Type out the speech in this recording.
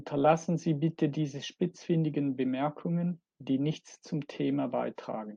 Unterlassen Sie bitte diese spitzfindigen Bemerkungen, die nichts zum Thema beitragen.